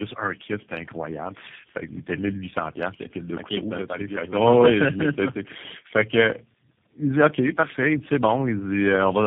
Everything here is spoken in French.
juste un kit, c'était incroyable. » Fait que c'était 1800$ le kit de couteau. fait, que, il dit « OK, parfait. » Il dit « C'est bon. » Il dit euh, on, va,